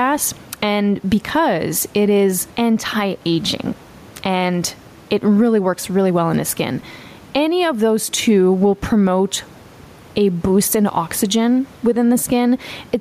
gas, and because it is anti aging and it really works really well in the skin. Any of those two will promote a boost in oxygen within the skin. It's